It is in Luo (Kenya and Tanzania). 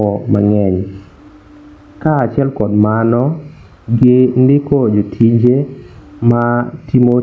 mang'eny. Kaachiel kod mano gindiko jotije matimo